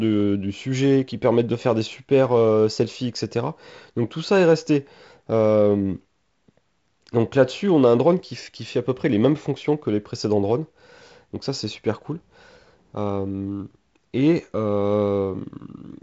du, sujet, qui permettent de faire des super euh, selfies, etc. Donc tout ça est resté. donc là-dessus, on a un drone qui, qui, fait à peu près les mêmes fonctions que les précédents drones. Donc ça, c'est super cool. Euh, et euh,